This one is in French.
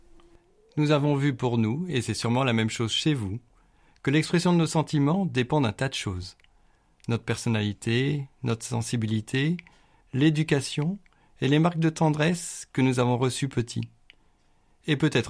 Nous avons vu pour nous, et c'est sûrement la même chose chez vous, que l'expression de nos sentiments dépend d'un tas de choses. Notre personnalité, notre sensibilité, l'éducation et les marques de tendresse que nous avons reçues petits. Et peut-être